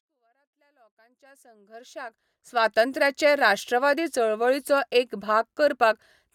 राजकुंवरांतल्या लोकांच्या संघर्शाक स्वातंत्र्याचे राश्ट्रवादी चळवळीचो एक भाग करपाक